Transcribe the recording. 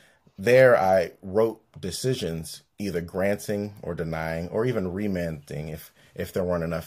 there I wrote decisions either granting or denying or even remanding if if there weren't enough